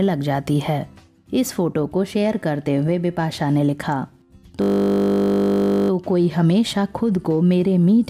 लग जाती है इस फोटो को शेयर करते हुए बिपाशा ने लिखा तो कोई हमेशा खुद को मेरे मी